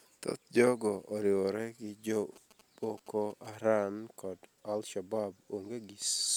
Thoth jogo oriwore gi jo Boko Haram kod al-Shabab onge gi